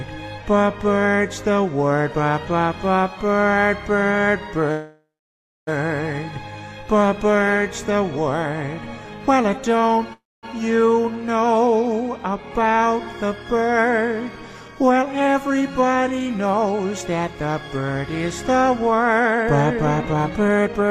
Ba bird's the word. Ba ba ba bird, bird, bird. Ba bird's the word. Well, don't you know about the bird? Well, everybody knows that the bird is the word. But, but, but, bird,